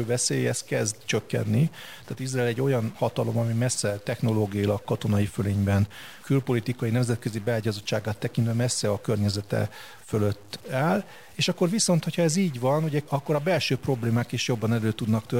veszély, ez kezd csökkenni. Tehát Izrael egy olyan hatalom, ami messze technológiailag, katonai fölényben, külpolitikai, nemzetközi beágyazottságát tekintve messze a környezete fölött áll, és akkor viszont, hogyha ez így van, ugye akkor a belső problémák is jobban elő tudnak törni,